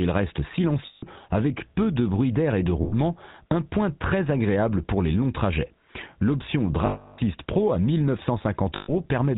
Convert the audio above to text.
il reste silencieux, avec peu de bruit d'air et de roulement, un point très agréable pour les longs trajets. L'option Drive Assist Pro à 1950 euros permet